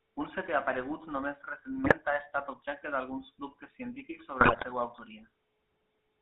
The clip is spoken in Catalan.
Un setè aparegut només recentment ha estat objecte d'alguns dubtes científics sobre la seva autoria.